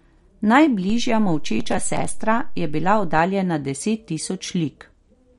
Najbližja molčeča sestra je bila oddaljena deset tisoč lig.